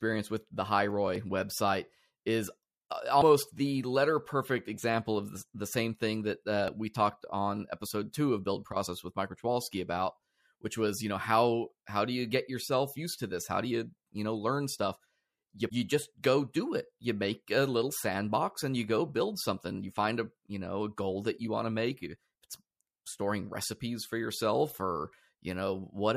experience with the Highroy website is uh, almost the letter perfect example of the, the same thing that uh, we talked on episode two of Build Process with Mike Chwalski about, which was you know how how do you get yourself used to this? How do you you know learn stuff? You you just go do it. You make a little sandbox and you go build something. You find a you know a goal that you want to make. It's storing recipes for yourself or you know,